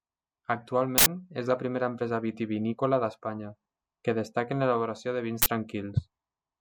Actualment és la primera empresa vitivinícola d'Espanya, que destaca en l'elaboració de vins tranquils.